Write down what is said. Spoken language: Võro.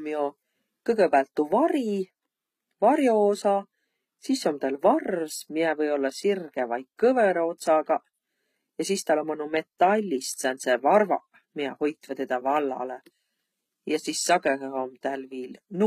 om jo kõgõpäält tuu vari, var'oosa. Sis om täl vars, miä või ollaq sirge vai kõvõra otsagaq. Ja sis täl ommaq nuuq metallist sääntseq varvaq, miä hoitvaq tedä vallalõ. Ja sis sagõhõhe om täl viil nupp